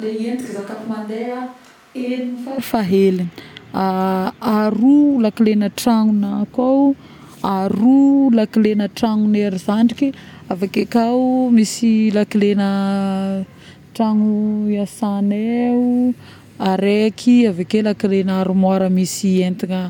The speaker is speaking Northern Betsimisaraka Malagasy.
cléf entiko ka izy ka fa mamndeha, enigny farafaheligny˂hesitation˃ aroa le cléf -na tragnona akao, aroa la cléf-na tragnon'ery zandriky, avekeo kao misy la cléf tragno iasagnay araiky aveke armoire misy